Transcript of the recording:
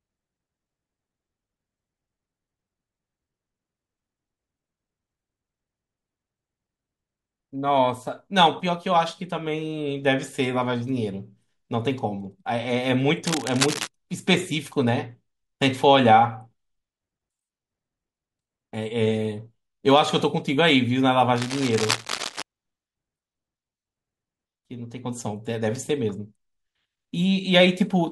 Nossa, não, pior que eu acho que também deve ser lavar dinheiro. Não tem como. É, é é muito, é muito específico, né? Se a gente for olhar. É, é, eu acho que eu tô contigo aí, viu, na lavagem de dinheiro. Que não tem condição, de- deve ser mesmo. E, e aí, tipo,